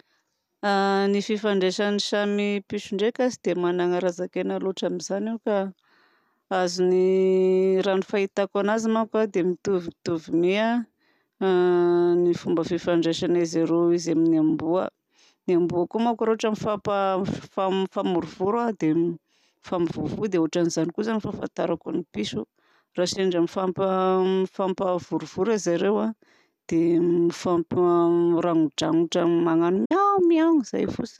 Ny fifandraisan'ny samy piso ndraika tsy dia magnana raha zakaina loatra. Fa azony raha ny fahitako anazy manko a dia mitovitovy mi a ny fomba fifandraisan'izy roa izy amin'ny amboa. Ny amboa koa manko rehefa mifamorovoro dia mifampivovoa. Dia ohatran'izany koa zany ny fahafantarako ny piso raha sendra mifampa- mifampavorovoro zareo a dia mifamparanodranotra magnano miaouh miaouh dia zay fotsiny.